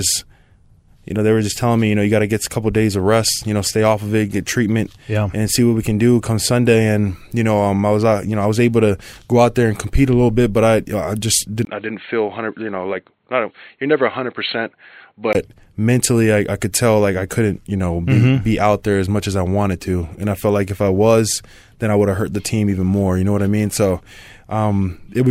just you know, they were just telling me, you know, you got to get a couple of days of rest, you know, stay off of it, get treatment, yeah. and see what we can do come Sunday. And you know, um, I was out, uh, you know, I was able to go out there and compete a little bit, but I, you know, I just didn't, I didn't feel hundred, you know, like not a, you're never hundred percent, but mentally, I, I could tell like I couldn't, you know, be, mm-hmm. be out there as much as I wanted to, and I felt like if I was, then I would have hurt the team even more. You know what I mean? So, um, it was